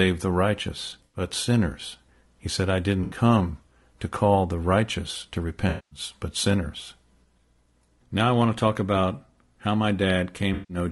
save the righteous, but sinners. He said, I didn't come to call the righteous to repentance, but sinners. Now I want to talk about how my dad came know